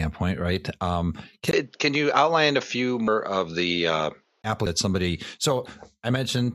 standpoint, right? Um, can, can, you outline a few more of the uh, applications that somebody? So I mentioned